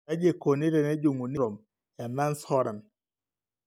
Kaji eikoni tenejung'uni esindirom eNance Horan?